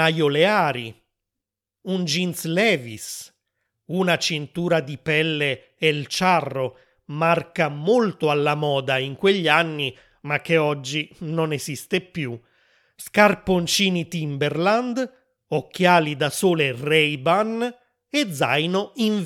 Naioleari, un jeans Levis, una cintura di pelle El Charro, marca molto alla moda in quegli anni ma che oggi non esiste più, scarponcini Timberland, occhiali da sole Ray-Ban e zaino